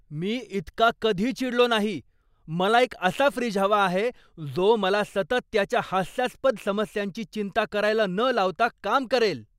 मी इतका कधी चिडलो नाही. मला एक असा फ्रीज हवा आहे, जो मला सतत त्याच्या हास्यास्पद समस्यांची चिंता करायला न लावता काम करेल!